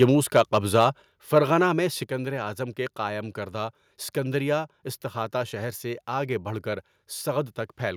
کا قبضہ فرغانہ میں سکندر اعظم کے قائم کردہ اسکندریہ اسخاتہ شہر سے آگے بڑھ کر سغد تک پھیل